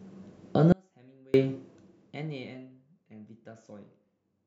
Ernest Hemingway N A N and Vitasoy